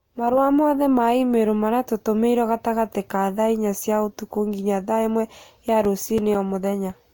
marũa mothe ma i-mīrū marĩa tũtũmĩirũo gatagatĩ ka thaa inya cia ũtukũ nginya thaa ĩmwe ya rũcinĩ o mũthenya